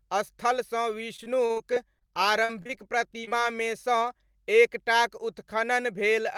स्थलसँ विष्णुक आरम्भिक प्रतिमामे सँ एक टाक उत्खनन भेल